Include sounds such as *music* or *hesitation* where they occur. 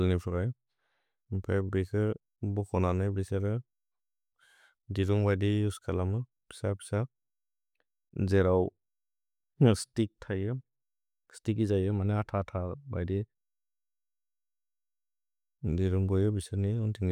फुर म्पए *hesitation* बिखे बोकोनाने विछर दिरुम् बैदे युस्कलम। साब् साब् *hesitation* जेरौ स्तिक् थये स्तिक् इजये *hesitation* मने अथ अथ बैदे। *hesitation* दिरुम् बोये विछर्नि